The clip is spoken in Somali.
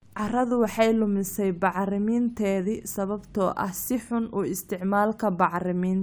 Carradu waxay lumisay bacriminteedii sababtoo ah si xun u isticmaalka bacriminta.